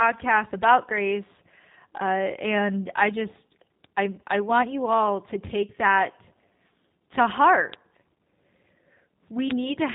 podcast about grace. Uh, and I just, I, I want you all to take that to heart. We need to